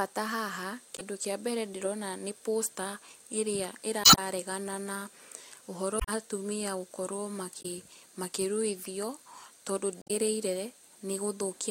bata haha, kĩndũ kĩa mbere ndĩrona nĩ poster ĩrĩa ĩraregana na ũhoro atumia gũkorwo makĩruithio, tondũ ndĩagĩrĩire nĩ gũthũkia